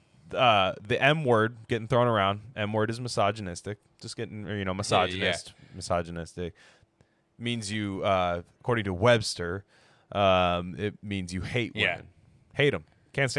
uh, the M word getting thrown around. M word is misogynistic. Just getting, you know, misogynist, yeah, yeah. misogynistic means you, uh, according to Webster, um, it means you hate women. Yeah. Hate them. Can't